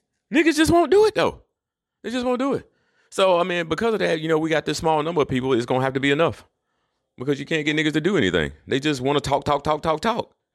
Niggas just won't do it though. They just won't do it. So, I mean, because of that, you know, we got this small number of people, it's going to have to be enough because you can't get niggas to do anything. They just want to talk, talk, talk, talk, talk,